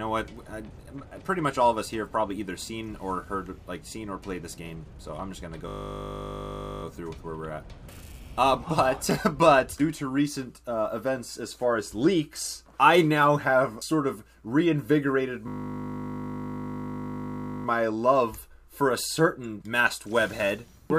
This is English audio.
know what? I, pretty much all of us here have probably either seen or heard, like, seen or played this game, so I'm just gonna go through with where we're at. Uh, but, but, due to recent uh, events as far as leaks, I now have sort of reinvigorated my love for a certain masked webhead. We're